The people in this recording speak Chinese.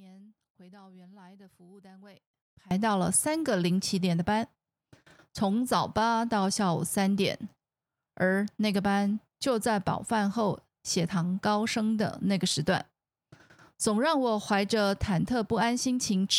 年，回到原来的服务单位，排到了三个零起点的班，从早八到下午三点，而那个班。就在饱饭后血糖高升的那个时段，总让我怀着忐忑不安心情